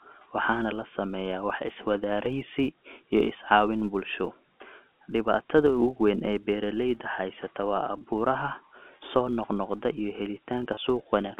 waxaana la sameeyaa wax-iswadareysi iyo is-caawin bulsho. Dhibaatada ugu weyn ee beeraleyda haysata waa abuuraha soo noqnoqda iyo helitaanka suuq wanaagsan